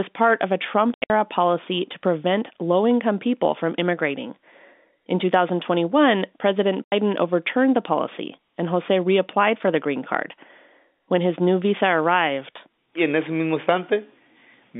was part of a Trump-era policy to prevent low-income people from immigrating. In 2021, President Biden overturned the policy, and Jose reapplied for the green card. When his new visa arrived, ese mismo instante,